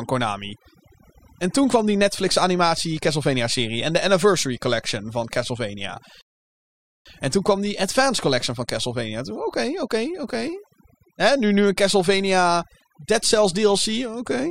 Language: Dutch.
Konami. En toen kwam die Netflix-animatie Castlevania-serie en de Anniversary Collection van Castlevania. En toen kwam die Advanced Collection van Castlevania. Oké, oké, oké. Nu, nu een Castlevania Dead Cells DLC. Oké.